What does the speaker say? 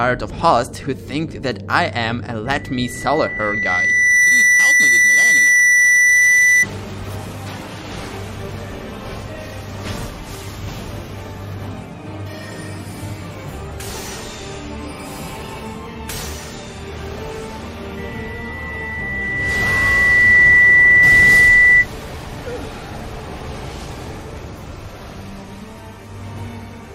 tired of hosts who think that I am a Let Me Solo Her guy. Please help me with Malenia.